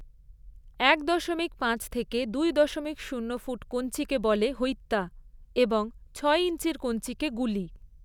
এক দশমিক পাঁচ থেকে দুই দশমিক শূন্য ফুট কঞ্চিকে বলে হৈত্তা এবং ছয় ইঞ্চির কঞ্চিকে গুলি।